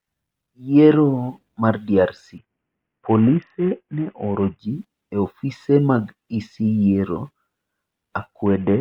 Yiero mar DRC: Polise ne ooro ji e ofise mag EC Yiero, akwede